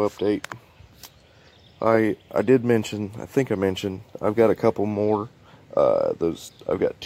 update. I I did mention, I think I mentioned, I've got a couple more uh, those I've got